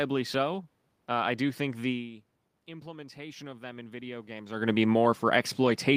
so. Uh, I do think the implementation of them in video games are going to be more for exploitation